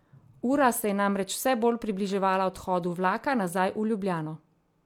Ura se je namreč vse bolj približevala odhodu vlaka nazaj v Ljubljano.